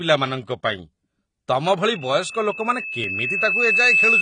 ପିଲାମାନଙ୍କ ପାଇଁ । ତମ ଭଳି ବୟସ୍କ ଲୋକମାନେ କେମିତି ତା'କୁ ଏ ଯାଏଁ ଖେଳୁଚ